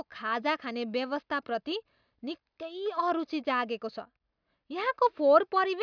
खाजा खाने व्यवस्थाप्रति निकै अरुचि जागेको छ, यहाँको फोहोर परिवेश